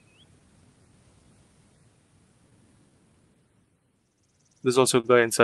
There's also a guy inside